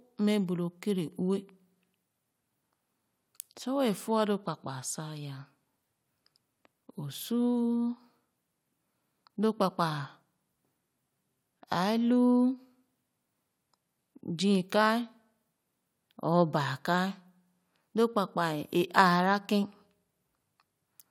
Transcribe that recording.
mmɛ bu lo keere lua sor wɛɛ fo lo kpaa-kpa sa ya o suu lo kpakpa ɛɛ lu zii kae or baa kae lo kpakpa ē wara kèn